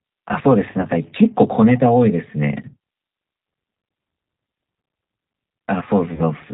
あ、そうです。なんか、結構小ネタ多いですね。あ、そうっす、そうっす。